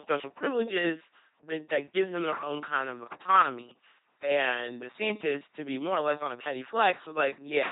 special privileges that, that gives them their own kind of autonomy and DeSantis, to be more or less on a petty flex, was like, yeah,